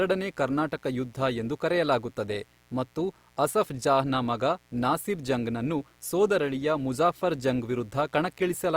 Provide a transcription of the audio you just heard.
ಎರಡನೇ ಕರ್ನಾಟಕ ಯುದ್ಧ ಎಂದು ಕರೆಯಲಾಗುತ್ತದೆ ಮತ್ತು ಅಸಫ್ ಜಾಹ್ ನ ಮಗ ನಾಸಿರ್ ಜಂಗ್ ನನ್ನು, ಸೋದರಳಿಯ ಮುಜಾಫರ್ ಜಂಗ್ ವಿರುದ್ಧ ಕಣಕ್ಕಿಳಿಸಲಾಯಿತು.